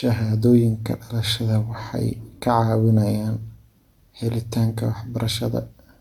Shahaadooyinka dhalashada waxay ka caawiyaan helitaanka waxbarashada.